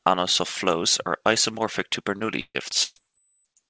Anosov flows are isomorphic to Bernoulli shifts.